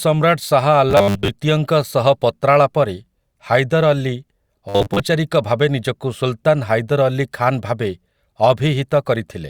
ସମ୍ରାଟ ଶାହ୍ ଆଲାମ୍ ଦ୍ୱିତୀୟଙ୍କ ସହ ପତ୍ରାଳାପରେ ହାଇଦର୍ ଅଲୀ ଔପଚାରିକ ଭାବେ ନିଜକୁ ସୁଲତାନ୍ ହାଇଦର୍ ଅଲୀ ଖାନ୍ ଭାବେ ଅଭିହିତ କରିଥିଲେ ।